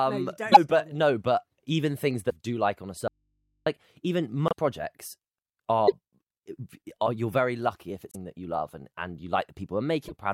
um, no, no but no, but even things that of do like on a surface Like even most projects are are you're very lucky if it's something that you love and and you like the people who are making you're proud